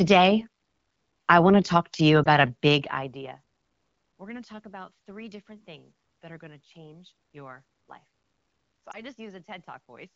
Today, I want to talk to you about a big idea. We're going to talk about three different things that are going to change your life. So I just use a TED Talk voice,